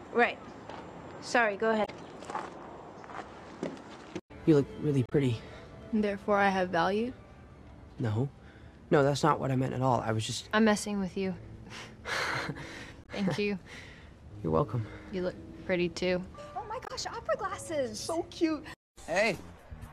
Right. Sorry, go ahead. You look really pretty. Therefore, I have value? No. No, that's not what I meant at all. I was just. I'm messing with you. Thank you. You're welcome. You look pretty too. Oh my gosh, opera glasses! So cute! Hey,